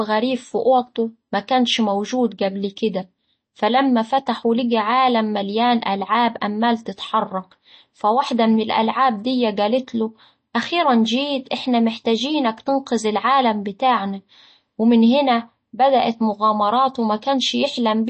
غريب في أوضته مكنش موجود قبل كدا، فلما فتحه لقي عالم مليان ألعاب أمال تتحرك فواحدة من الألعاب دي قالتله: أخيرا جيت إحنا محتاجينك تنقذ العالم بتاعنا، ومن هنا بدأت مغامراته مكنش يحلم